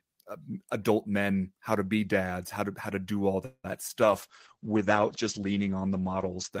um, adult men how to be dads how to how to do all that stuff without just leaning on the models that